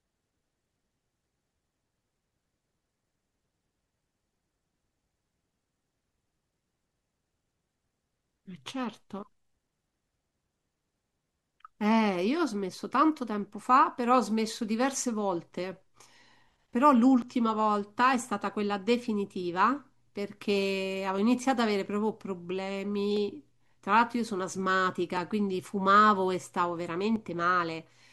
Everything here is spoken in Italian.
certo. Eh, io ho smesso tanto tempo fa, però ho smesso diverse volte. Però l'ultima volta è stata quella definitiva perché avevo iniziato ad avere proprio problemi. Tra l'altro io sono asmatica, quindi fumavo e stavo veramente male.